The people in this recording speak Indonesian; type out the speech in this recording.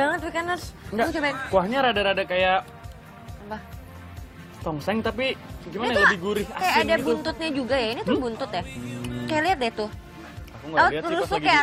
banget Weekenders. Enggak. Kuahnya rada-rada kayak apa? Tongseng tapi gimana ya, lebih gurih, asin Kayak ada gitu. buntutnya juga ya. Ini tuh hmm? buntut ya. Kayak lihat deh tuh. Aku enggak lihat sih rusuk ya,